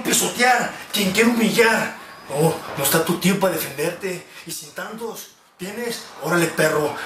pisotear, quien quiero humillar. Oh, no está tu tiempo para defenderte y sin tantos ¿Tienes? Órale, perro,